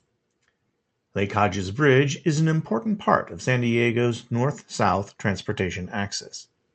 Lake Hodges Bridge is an important part of San Diego's North-South transportation axis.